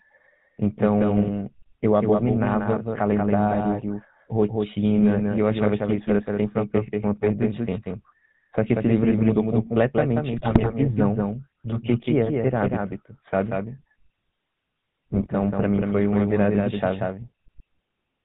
Então, eu abominava calendário, rotina, e eu achava que isso era sempre uma, per- uma perda de tempo. Só que esse livro ele mudou completamente a minha visão do que que é ter hábito, sabe? Então, pra mim foi uma virada de chave.